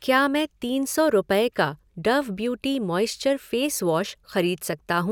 क्या मैं तीन सौ रुपये का Dove beauty moisture face wash खरीद सकता